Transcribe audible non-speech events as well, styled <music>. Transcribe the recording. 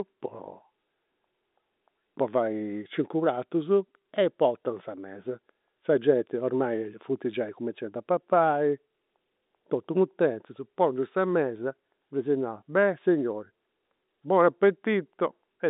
po <hesitation> po fai cincu pratus e portu in sa mesa. Sa genti ormai funt giai cuminzendi a papai, totus cuntentus, pongiu in sa mesa, ddis nau, beh signori, buon appetito e